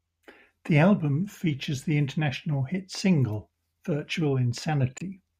The album features the international hit single "Virtual Insanity".